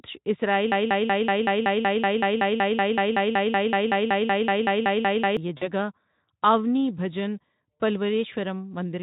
Kedesh اسرائیل یہ جگہ آونی بھجن پلویشورم مندر